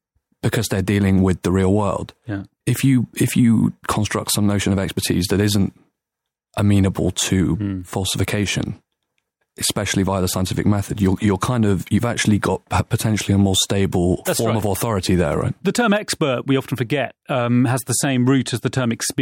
Because they're dealing with the real world. Yeah. If you if you construct some notion of expertise that isn't amenable to mm. falsification especially via the scientific method, you're, you're kind of, you've actually got potentially a more stable That's form right. of authority there, right? The term expert, we often forget, um, has the same root as the term